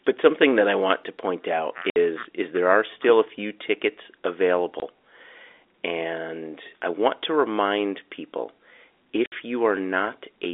something that I want to point out is is there are still a few tickets available. And I want to remind people if you are not a